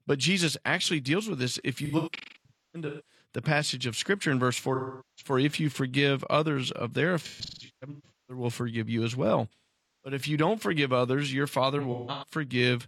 But Jesus actually deals with this. If you look kind of at the end of the passage of Scripture in verse 14, For if you forgive others of their offenses, your heavenly Father will forgive you as well. if you don't forgive others, your Father will not forgive